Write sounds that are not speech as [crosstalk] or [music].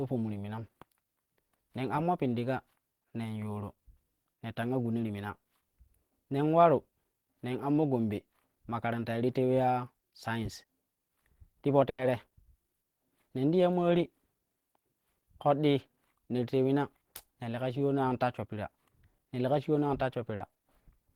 fomu ti minam, nen ammo pindiga nen yuuru ne tanga gumi ti mina nen ularu nen ammo gombe makaranta ye ti tewi ya science ti po teere nen ti ya maari, ƙoɗɗii ne ti twei na [hesitation] ne leka shiwano an tashsho pira, ne leka shiwano an tashsho pira